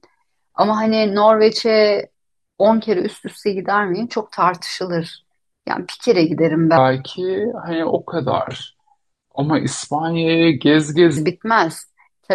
Ama hani Norveç'e 10 kere üst üste gider miyim? Çok tartışılır. Yani bir kere giderim belki. Hani o kadar. Ama İspanya'ya gez gez bitmez.